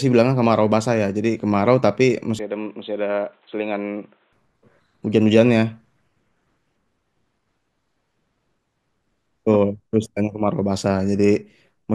sih bilangnya kemarau basah ya. Jadi kemarau tapi masih ada masih ada selingan hujan-hujannya. Tuh, terus tanya kemarau basah. Jadi